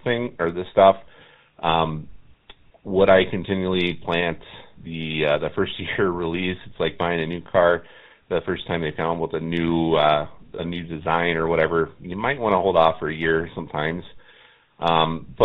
thing or this stuff. Um, would I continually plant the uh, the first year release? It's like buying a new car. The first time they come with a new uh, a new design or whatever, you might want to hold off for a year sometimes. Um,